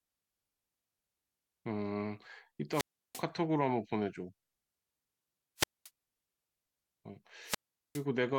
음. 이따 카톡으로 한번 보내줘. 어, 내가